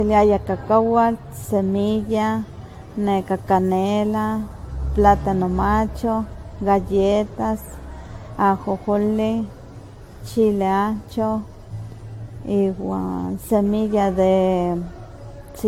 kakawatl, semilla, neka canela, platano macho, galletas, ajojolin, chile ahchoh, iwan semilla de